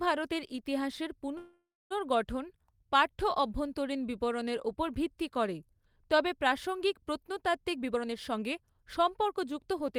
ভারতের ইতিহাসের পুনর্গঠন পাঠ্য অভ্যন্তরীণ বিবরণের ওপর ভিত্তি করে, তবে প্রাসঙ্গিক প্রত্নতাত্ত্বিক বিবরণের সঙ্গে সম্পর্কযুক্ত হতে